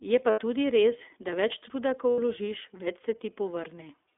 Je pa tudi res, da več truda ko vložiš, več se ti povrne.